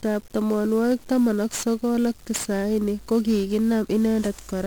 ab tamanwakik taman ak sokol ak tisaini kokikinam inendet kora.